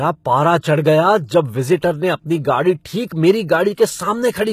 पारा चढ़ गया जब विज़िटर ने अपनी गाड़ी ठीक मेरी गाड़ी के सामने खड़ी